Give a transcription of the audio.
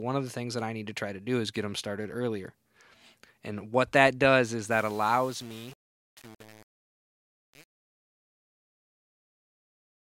one of the things that I need to try to do is get them started earlier. And what that does is that allows me to then gauge their success and how many